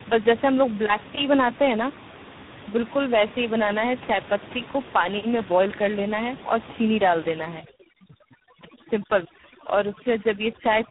बस जैसे हम लोग ब्लैक टी बनाते हैं ना बिल्कुल वैसे ही बनाना है चाय पत्ती को पानी में बॉईल कर लेना है और चीनी डाल देना है सिंपल और उसके बाद जब ये चाय